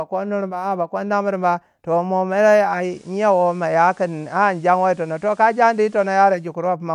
toh mo mere ai nyen wo ma ya kun a- a in janwa yi tono. Toh ka yi jandi yi tono mere a bu jokur